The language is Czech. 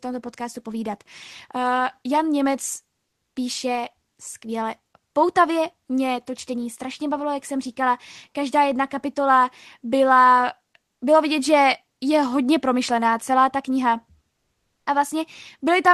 tomto podcastu povídat. Uh, Jan Němec píše skvěle poutavě. Mě to čtení strašně bavilo, jak jsem říkala. Každá jedna kapitola byla, bylo vidět, že je hodně promyšlená celá ta kniha. A vlastně byly tam